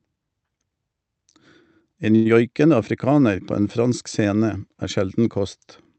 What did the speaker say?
En joikende afrikaner på en fransk scene, er sjelden kost.